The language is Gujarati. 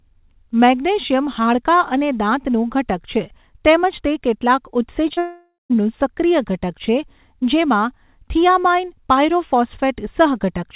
મેગ્નેશિયમ હાડકાં અને દાંતનું ઘટક છે તેમજ તે કેટલાક ઉત્સેચક સિસ્ટમનું સક્રિય ઘટક છે જેમાં થિયામાઇન પાયરોફોસ્ફેટ સહઘટક